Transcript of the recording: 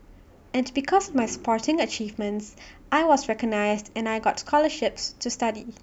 and because of my sporting achievements I was recognised and I got scholarships to study